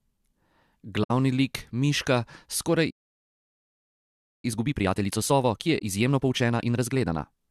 Glavni lik, miška, skoraj izgubi prijateljico sovo, ki je izjemno poučena in razgledana.